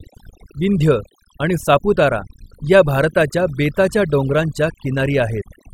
विंध्य आणि सापुतारा या भारताच्या बेताच्या डोंगरांच्या किनारी आहेत.